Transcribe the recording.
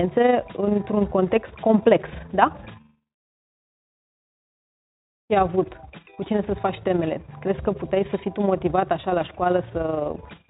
într-un context complex, da? avut cu cine să-ți faci temele, crezi că puteai să fii tu motivat așa la școală să,